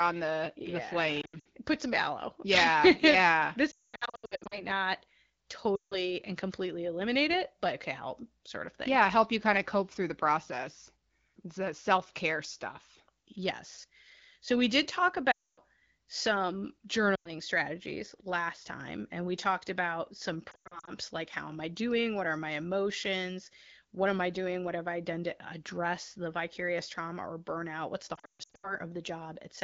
on the yeah. the flame, put some aloe. Yeah, yeah. this is aloe. It might not totally and completely eliminate it, but it can help, sort of thing. Yeah, help you kind of cope through the process. It's that self care stuff. Yes. So we did talk about some journaling strategies last time, and we talked about some prompts like how am I doing? What are my emotions? what am I doing? What have I done to address the vicarious trauma or burnout? What's the hardest part of the job,